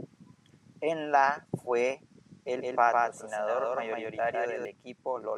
En la fue el patrocinador mayoritario del equipo Lola.